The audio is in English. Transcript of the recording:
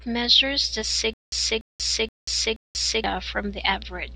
measures the sigma data from the average.